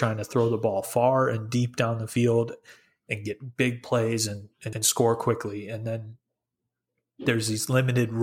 trying to throw the ball far and deep down the field and get big plays and, and score quickly. And then there's these limited